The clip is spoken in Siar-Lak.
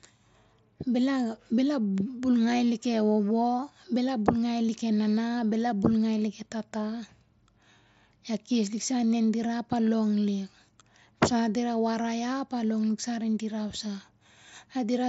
Bel a Bel a bul ngai lik e wowo, bel a bul ngai lik e nana, bel a bul ngai lik e tata. A kes lik sa anen dira ap a long lik. Ep sah dira warai iau, ap a long lik sa arin dira sa. Na dira